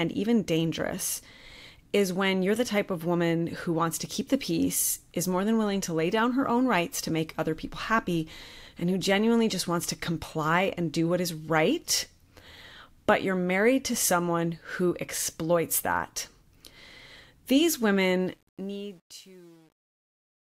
and even dangerous is when you're the type of woman who wants to keep the peace, is more than willing to lay down her own rights to make other people happy, and who genuinely just wants to comply and do what is right. But you're married to someone who exploits that. These women need to hear